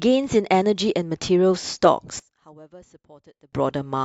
gains in energy and materials stocks however supported the broader